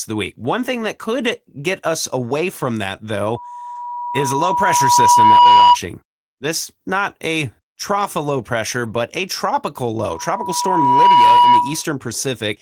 of the week. One thing that could get us away from that, though, is a low pressure system that we're watching. This, not a trough of low pressure, but a tropical low. Tropical storm Lydia in the eastern Pacific is